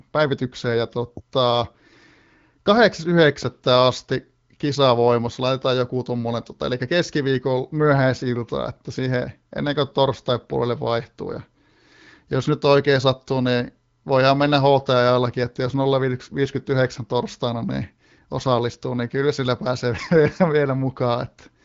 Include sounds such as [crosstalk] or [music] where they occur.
Ja tota, 8.9. asti kisavoimassa laitetaan joku tuommoinen, tota, eli keskiviikon myöhäisilta, että siihen ennen kuin torstai puolelle vaihtuu. Ja jos nyt oikein sattuu, niin voidaan mennä HTAjallakin, että jos 059 torstaina niin osallistuu, niin kyllä sillä pääsee [laughs] vielä, vielä mukaan, että,